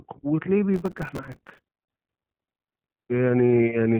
وتلاقيه بيبجح معاك يعني يعني